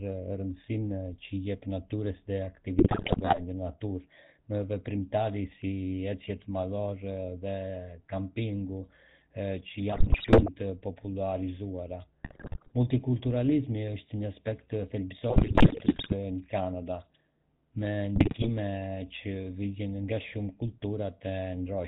rëndësinë që i jep natyrës dhe aktiviteteve në natyrë, me veprimtari si ecjet malore dhe kampingu që janë shumë të popullarizuara. Multikulturalizmi është një aspekt thelbësor i jetës në Kanada, me ndikime që vijnë nga shumë kultura të